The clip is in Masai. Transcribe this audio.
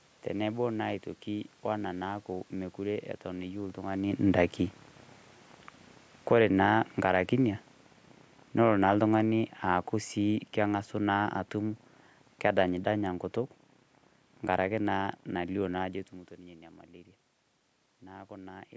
tenebo naa aitoki weena naaku mekure eton eyou l'tungani indaiki. Kore naa nkaraki inia, nelo ltung'ani naa aaku sii keng'asu naa atum kedangdanya enkutuk, nkaraki nautu naa ajo etumito ninye nyamali e malaria. Neaku naa